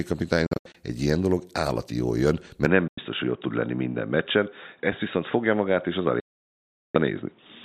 szövetségkapitánynak egy ilyen dolog állati jól jön, mert nem biztos, hogy ott tud lenni minden meccsen. Ezt viszont fogja magát, és az aréna nézni.